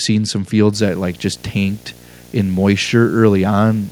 seen some fields that like just tanked in moisture early on,